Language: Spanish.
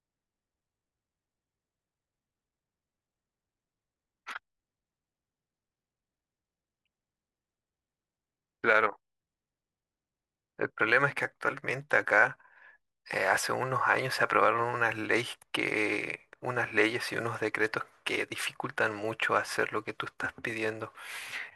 claro, el problema es que actualmente acá Eh, hace unos años se aprobaron unas leyes que, unas leyes y unos decretos que dificultan mucho hacer lo que tú estás pidiendo.